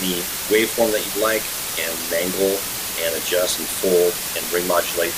any waveform that you'd like and mangle and adjust and fold and ring modulate